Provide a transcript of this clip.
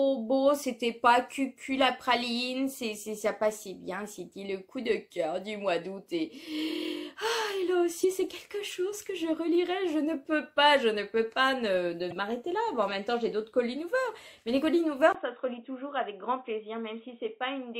beau, c'était pas cucul la praline, c'est, c'est, ça passait bien, c'était le coup de cœur du mois d'août et, ah, et là aussi c'est quelque chose que je relirai, je ne peux pas, je ne peux pas ne, m'arrêter là. Bon, en même temps j'ai d'autres collines ouvertes, mais les collines ouvertes ça se relie toujours avec grand plaisir, même si c'est pas une